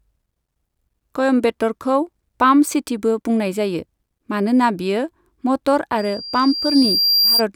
कयम्बेटरखौ pump सिटीबो बुंनाय जायो, मानोना बेयो मटर आरो पाम्पफोरनि भारतनि